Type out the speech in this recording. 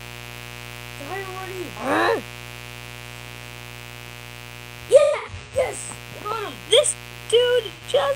Die already! Uh. Yeah! Yes! Got him! This dude just